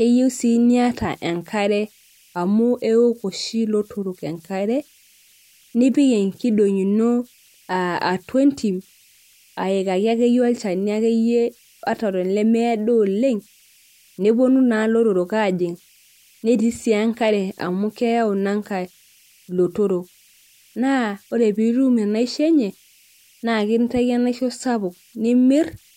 keyieu si niita enkare amu eok oshi lotorok enkare nipik enkidong ino atua entim aikaki akeyie olchani akeyie lemeedi oleng neponu na lotorok ajing netii sii enkare amu keyau inankae lotorok na ore pitum inaishi enye na ekintaki enaiho sapuk nimir